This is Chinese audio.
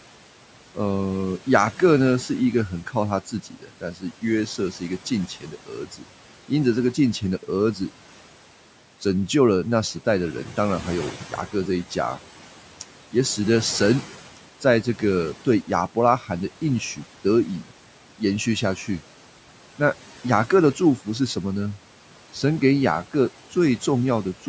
呃，雅各呢是一个很靠他自己的，但是约瑟是一个近前的儿子，因着这个近前的儿子拯救了那时代的人，当然还有雅各这一家，也使得神在这个对亚伯拉罕的应许得以延续下去。那雅各的祝福是什么呢？神给雅各最重要的祝